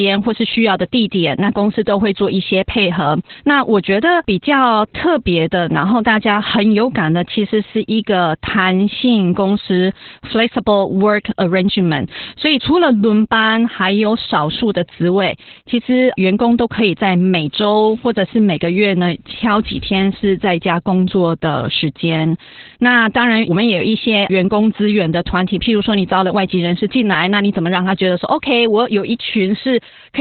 间或。是需要的地点，那公司都会做一些配合。那我觉得比较特别的，然后大家很有感的，其实是一个弹性公司 （Flexible Work Arrangement）。所以除了轮班，还有少数的职位，其实员工都可以在每周或者是每个月呢，挑几天是在家工作的时间。那当然，我们也有一些员工资源的团体，譬如说你招了外籍人士进来，那你怎么让他觉得说 “OK”，我有一群是。